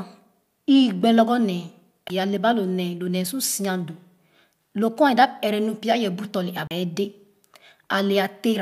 ii gbe lorgor nee ale ba nee o nee su sia du lo kɔ a da ɛrɛ nu pya ye bu tɔ̄ ne aba ba'e de ale a tera